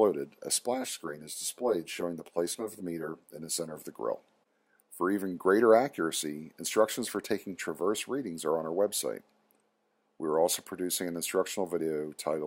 loaded, a splash screen is displayed showing the placement of the meter in the center of the grill. For even greater accuracy, instructions for taking traverse readings are on our website. We are also producing an instructional video titled